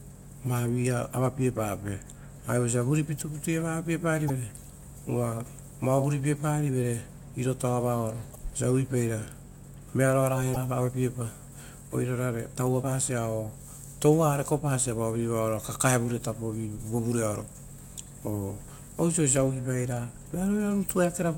avapie pape arivosia vuri pitapita ragaia va avapie parivere ra vao vuripie parivere rioto varo osia uvaipara veaua ragaia va avapie pari oirara taurapasa, toua rekopasa kakaevare apo voea vii oo oisio osia uvuipa vearo viraraga eakero